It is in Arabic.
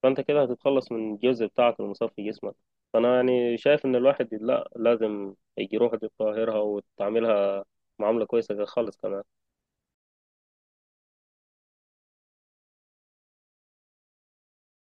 فأنت كده هتتخلص من الجزء بتاعك المصفي جسمك فأنا يعني شايف إن الواحد لا لازم يروح يطهرها وتعملها معاملة كويسة كده خالص كمان